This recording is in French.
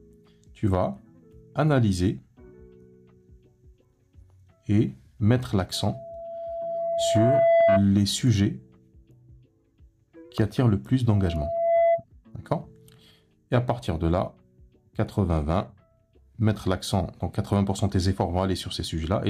tu vas analyser et mettre l'accent sur les sujets qui attirent le plus d'engagement. D'accord Et à partir de là, 80-20, mettre l'accent, donc 80% de tes efforts vont aller sur ces sujets-là, et